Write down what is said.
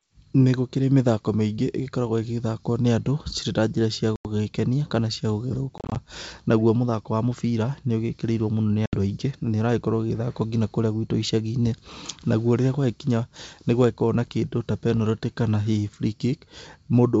Nĩgũkĩrĩ mĩthako mĩingĩ ĩgĩkoragwo ĩgĩthakwo nĩ andũ ciíĩ ta njĩra cĩagũgũkenia kana, nauo mũthako wa mũbira nĩũgĩkĩrĩirwo mũno nĩ anddũ aingĩ, nĩrakorwo ĩgĩthakwo nginya kũrĩa gwitũ gĩcaginĩ ,nauo rĩrĩa kwa gĩkinya nĩgwagĩkorwo kĩndũ ta penalty kana hihi free kick mũndũ